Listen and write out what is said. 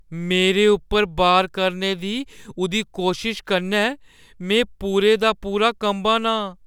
मेरे उप्पर वार करने दी उʼदी कोशश कन्नै में पूरे दा पूरा कंबा ना आं ।